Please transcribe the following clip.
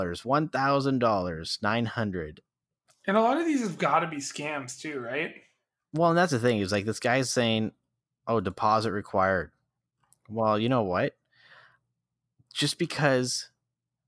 One thousand dollars. Nine hundred. And a lot of these have got to be scams too, right? Well, and that's the thing is like this guy's saying, "Oh, deposit required." Well, you know what? Just because,